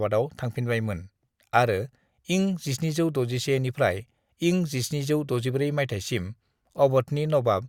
थांफिनबायमोन आरो इं 1761 निफ्राय इं 1764 मायथाइसिम अव'धनि नवाब